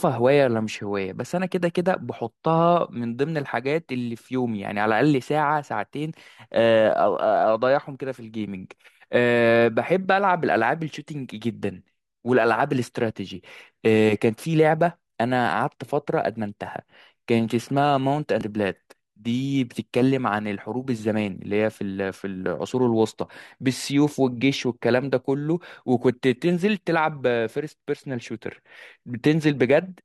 هوايه ولا مش هوايه بس انا كده كده بحطها من ضمن الحاجات اللي في يومي يعني على الاقل ساعه ساعتين آه، أ- أ- اضيعهم كده في الجيمنج أه بحب العب الالعاب الشوتينج جدا والالعاب الاستراتيجي أه كانت في لعبه انا قعدت فتره ادمنتها كانت اسمها ماونت اند بلاد دي بتتكلم عن الحروب الزمان اللي هي في ال- في العصور الوسطى بالسيوف والجيش والكلام ده كله وكنت تنزل تلعب فيرست بيرسونال شوتر بتنزل بجد